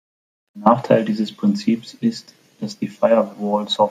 Ein Nachteil dieses Prinzips ist, dass die Firewallsoftware